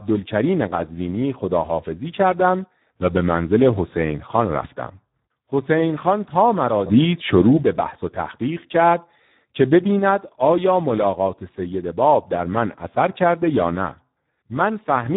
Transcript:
عبدالکریم قزوینی خداحافظی کردم و به منزل حسین خان رفتم حسین خان تا مرادید شروع به بحث و تحقیق کرد که ببیند آیا ملاقات سید باب در من اثر کرده یا نه من فهمیدم